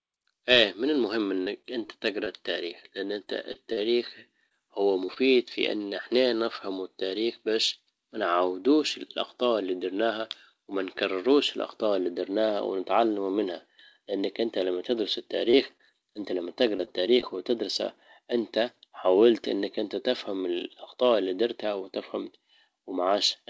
ايه من المهم انك انت تقرا التاريخ لان انت التاريخ هو مفيد في ان احنا نفهمو التاريخ باش نعاودوش الاخطاء اللي درناها وما نكرروش الاخطاء اللي درناها ونتعلمو منها لانك انت لما تدرس التاريخ انت لما تجرا التاريخ وتدرسه حاولت انك انت تفهم الاخطاء اللي درتها وتفهم وما عاش